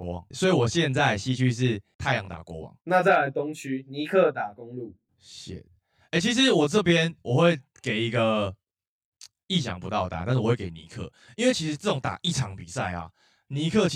国王，所以我现在西区是太阳打国王。那再来东区，尼克打公路。谢，哎，其实我这边我会给一个意想不到的，但是我会给尼克，因为其实这种打一场比赛啊，尼克其